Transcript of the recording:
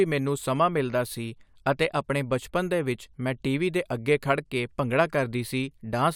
ਮੈਨੂੰ ਸਮਾਂ ਮਿਲਦਾ ਸੀ ਅਤੇ ਆਪਣੇ ਬਚਪਨ ਦੇ ਵਿੱਚ ਮੈਂ ਟੀ ਵੀ ਦੇ ਅੱਗੇ ਖੜ੍ਹ ਕੇ ਭੰਗੜਾ ਕਰਦੀ ਸੀ ਡਾਂਸ